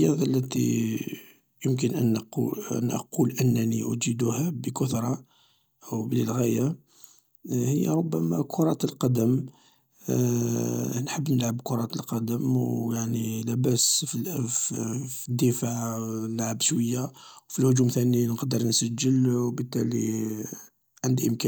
التي يمكن أن نقول أن أقول أنني أجيدها بكثرة، أو للغاية. هي ربما كرة القدم، نحب نلعب كرة القدم و يعني لاباس في الدفاع نلعب شوية، في الهجوم ثاني نقدر نسجل و بالتالي عندي